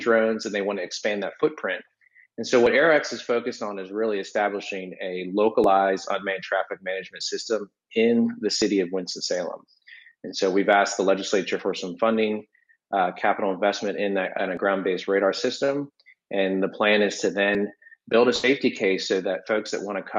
drones and they want to expand that footprint. And so what ArrowX is focused on is really establishing a localized unmanned traffic management system in the city of Winston-Salem. And so we've asked the legislature for some funding, uh, capital investment in, that, in a ground-based radar system. And the plan is to then build a safety case so that folks that want to